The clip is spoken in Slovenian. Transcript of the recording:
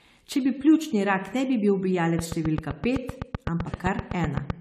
Če bi, pljučni rak ne bi bil ubijalec številka pet, ampak kar ena.